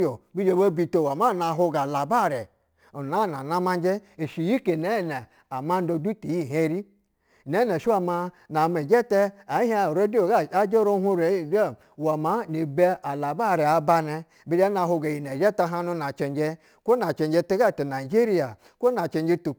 bizhɛ bobito uwe whie na huga labarɛ unama nama njɛ ushɛ yi ke nana amanda du iyi heri nene shɛ uwɛ maa name jita ehie roduyoga iyajɛ rubu raige uve maa ni be be nahuga yina zhe tahanuna cinjɛ ko na cinjɛ tu ga najiriya ko na cinjɛ tu